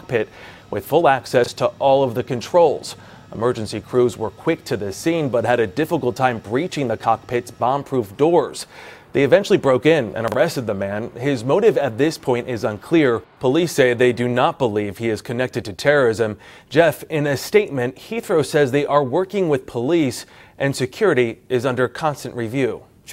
cockpit with full access to all of the controls. Emergency crews were quick to the scene but had a difficult time breaching the cockpit's bomb proof doors. They eventually broke in and arrested the man. His motive at this point is unclear. Police say they do not believe he is connected to terrorism. Jeff, in a statement, Heathrow says they are working with police and security is under constant review.